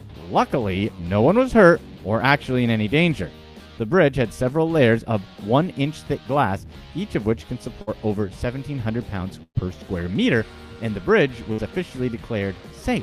Luckily, no one was hurt or actually in any danger. The bridge had several layers of one inch thick glass, each of which can support over 1,700 pounds per square meter, and the bridge was officially declared safe.